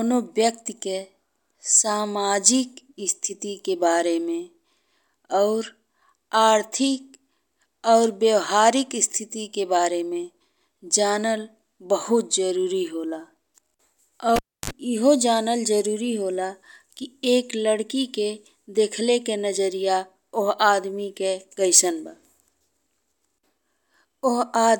कउनो स्थिति के बारे में और आर्थिक और व्यवहारिक स्थिति के बारे में जानल बहुत जरूरी होला एहो जानल जरूरी होला कि एक लड़की के देखले के नजरिया ओ आदमी के कैसन बा। ओ आदमी